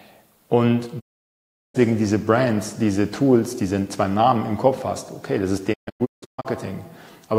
Und deswegen diese Brands, diese Tools, diese zwei Namen im Kopf hast. Okay, das ist denen ja gutes Marketing. Aber